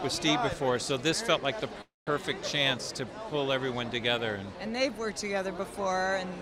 with Steve before, so this felt like the perfect chance to pull everyone together. And, and they've worked together before, and